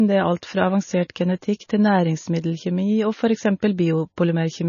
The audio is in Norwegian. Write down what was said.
det er alt fra avansert genetikk til næringsmiddelkjemi og for eksempel biopolymerkjemi,